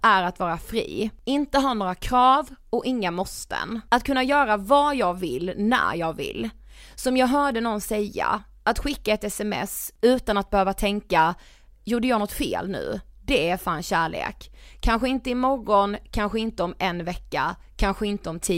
är att vara fri, inte ha några krav och inga måsten. Att kunna göra vad jag vill, när jag vill. Som jag hörde någon säga, att skicka ett sms utan att behöva tänka, gjorde jag något fel nu? Det är fan kärlek. Kanske inte imorgon, kanske inte om en vecka, kanske inte om tio